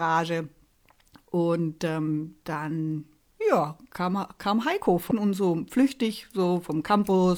Tiefgarage. Und ähm, dann ja, kam, kam Heiko uns so flüchtig, so vom Campus